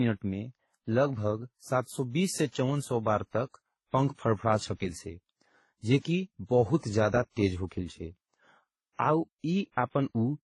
मिनट में लगभग बार तक पंख फ़रफ़राच होगेल छे जे की बहुत जादा तेज होगेल छे आपन उआपन